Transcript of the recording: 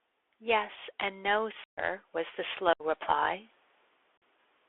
Yes, and no, sir, was the slow reply.